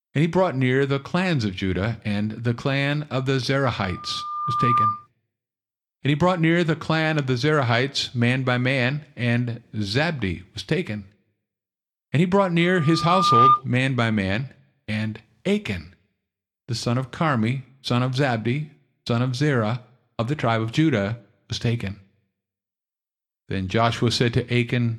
And he brought near the clans of Judah, and the clan of the Zerahites was taken. And he brought near the clan of the Zerahites, man by man, and Zabdi was taken. And he brought near his household, man by man, and Achan, the son of Carmi, son of Zabdi, son of Zerah, of the tribe of Judah was taken. Then Joshua said to Achan,